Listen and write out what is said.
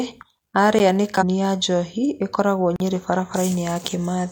arĩa nĩ kambuni ya njohi ĩkoragwo nyĩrĩ barabara-inĩ ya kĩmathi